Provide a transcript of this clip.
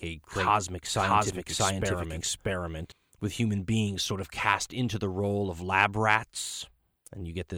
a great cosmic scientific experiment with human beings sort of cast into the role of lab rats. And you get